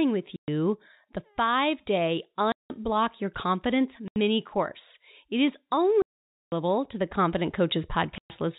with you the five day Unblock Your Confidence mini course. It is only available to the Confident Coaches podcast